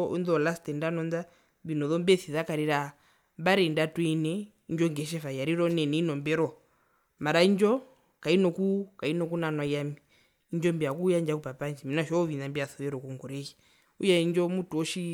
zolaste ndano nda mbino zombesi zakarira ndano ine mbari ndatu ine indjo ngetjeva yarira onene ino mberoo, mara indjo kaina kuu kaina kunanwa iyami indjo mbivanga kuyandja ku papa wandje mena rokutja oovina mbiasuvera okungura eye, okutja indjo mutu otjii